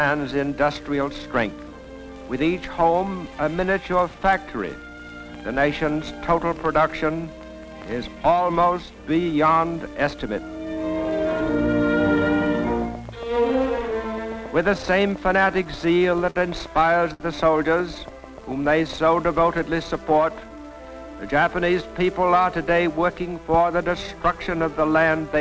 Japan's industrial strength. With each home, a miniature factory. The nation's total production is almost beyond estimate. With the same fanatic zeal that inspires the soldiers, whom they so devotedly support, the Japanese people are today working for the destruction of the land